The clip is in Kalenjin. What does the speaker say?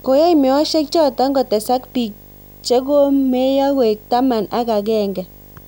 Koyai meoshek choto kotesak biik che ko meeiyo koek taman ak agenge